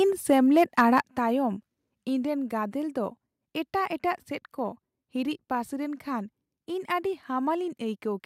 ᱤᱧ ᱥᱮᱢᱞᱮᱫ ᱟᱲᱟᱜ ᱛᱟᱭᱚᱢ ᱤᱧᱨᱮᱱ ᱜᱟᱫᱮᱞ ᱫᱚ ᱮᱴᱟᱜ ᱮᱴᱟᱜ ᱥᱮᱪᱠᱚ ᱦᱟᱹᱨᱤᱡ ᱯᱟᱹᱥᱤᱨᱮᱱ ᱠᱦᱟᱱ ᱤᱧ ᱟᱹᱰᱤ ᱦᱟᱢᱟᱞᱤᱧ ᱟᱹᱭᱠᱟᱹᱣ